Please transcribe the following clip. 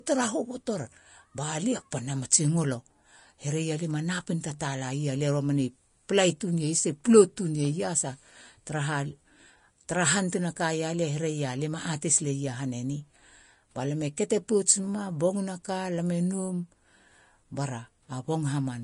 tara hobotor. Ba lia pannen a matsingolo, herei alia ma napin tataalai, alia romana e plai tun tsia plout tun iasa. Taraha tara han tina kaia lia e hereia lia ima atei silei a han eni. Ba lam e kete pouts muma a bongina ka lam e noum bara ba bong hamanasa